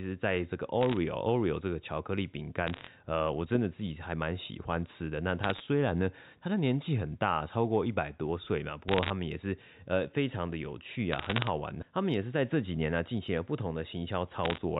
实在这个 Oreo Oreo 这个巧克力饼干，呃，我真的自己还蛮喜欢吃的。那它虽然呢，它的年纪很大，超过一百多岁嘛，不过他们也是呃非常的有趣啊，很好玩他们也是在这几年呢，进行了不同的行销操作，